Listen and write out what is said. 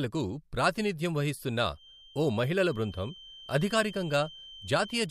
ప్రాతినిధ్యం వహిస్తున్న ఓ మహిళల బృందం, అధికారికంగా జాతీయ